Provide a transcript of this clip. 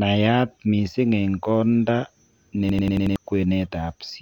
Naiyaat mising' eng' kodaa kwenet ab